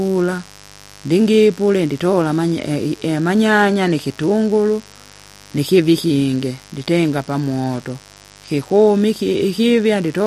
Ndingipule nditola amanya- e- i- e- amanyanya nikitunguru, nikivivikinge nditenga pamoto kikuma iki- ikivya nditola